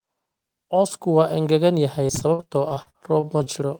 Cawsku waa engegan yahay sababtoo ah roob ma jiro